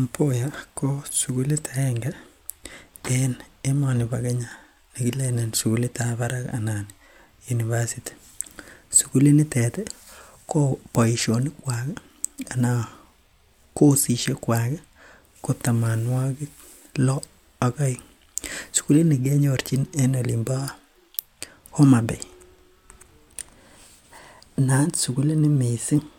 Mboya ko sukulit agenge en emet ab Kenya nekilenen sukulit ab barak anan university sukulit nitet ko boisionik kwak ana kosisiek kwak ih ko tamonwogik lo ak oeng, sukulit ni kenyorchin olin bo Homabay naat sukulit ni missing